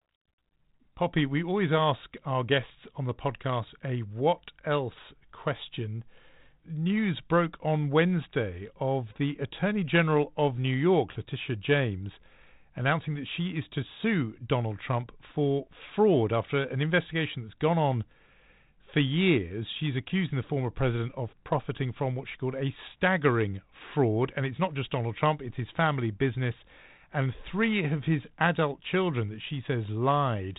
Poppy, we always ask our guests on the podcast a what else question. News broke on Wednesday of the Attorney General of New York, Letitia James, announcing that she is to sue Donald Trump for fraud after an investigation that's gone on for years. She's accusing the former president of profiting from what she called a staggering fraud. And it's not just Donald Trump, it's his family business and three of his adult children that she says lied